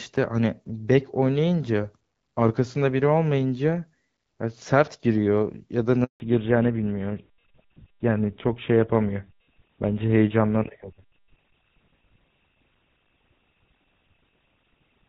işte hani bek oynayınca arkasında biri olmayınca ya, sert giriyor ya da nasıl gireceğini bilmiyor. Yani çok şey yapamıyor. Bence heyecanlanıyor.